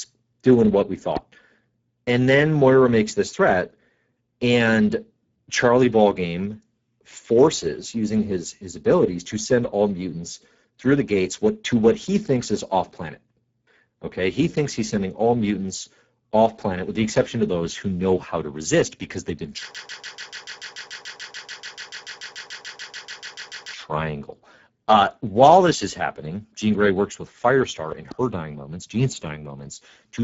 doing what we thought. And then Moira makes this threat and Charlie Ballgame forces, using his his abilities, to send all mutants through the gates what to what he thinks is off planet. Okay, he thinks he's sending all mutants off planet, with the exception of those who know how to resist because they've been trained Triangle. Uh, while this is happening, Jean Grey works with Firestar in her dying moments, Jean's dying moments, to